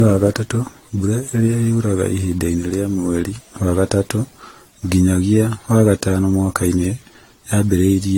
wa gatatũ, mbura nene ĩrĩa yuraga ihindainĩ rĩa mweri wa gatatũ nginyagĩa wa gatano mwaka-inĩ nĩ yambĩrĩirie